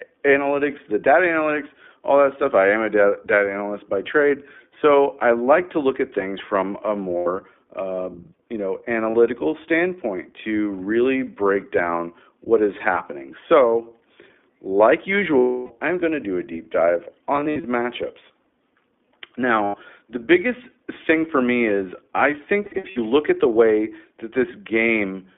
analytics, the data analytics, all that stuff. I am a data, data analyst by trade, so I like to look at things from a more uh, you know analytical standpoint to really break down what is happening. So, like usual, I'm going to do a deep dive on these matchups. Now, the biggest thing for me is I think if you look at the way that this game